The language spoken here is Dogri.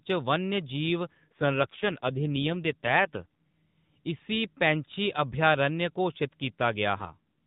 च वन्यजीव संरक्षण अधिनियम दे तैह्‌‌‌त इस्सी पैंछी अभयारण्य घोशत कीता गेआ हा।